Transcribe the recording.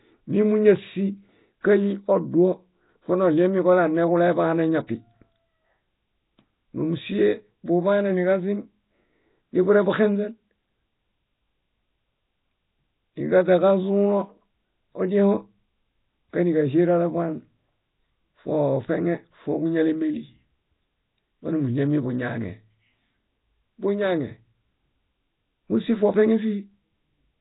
Mímuñasi káli oduo fonoɭiemi koleaneġuleḃane. Mómusie buḃane naġazim niḃurebuxenźen? Niġaźaniġazũlõ odiẽho? Kaniġaĵeralo eḃaan fooṗeŋe fóġúñalemeli monimuɭiemi buñaŋe. Buñaŋe bósi foṗeŋe fíhi.